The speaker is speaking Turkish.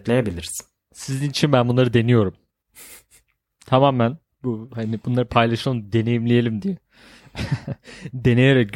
özetleyebiliriz. Sizin için ben bunları deniyorum. Tamamen bu hani bunları paylaşalım, deneyimleyelim diye. deneyerek